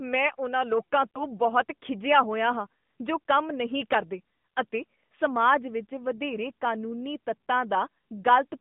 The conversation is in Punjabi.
ਮੈਂ ਉਨ੍ਹਾਂ ਲੋਕਾਂ ਤੋਂ ਬਹੁਤ ਖਿਝਿਆ ਹੋਇਆ ਹਾਂ ਜੋ ਕੰਮ ਨਹੀਂ ਕਰਦੇ ਅਤੇ ਸਮਾਜ ਵਿੱਚ ਵਧੇਰੇ ਕਾਨੂੰਨੀ ਤੱਤਾਂ ਦਾ ਗ਼ਲਤ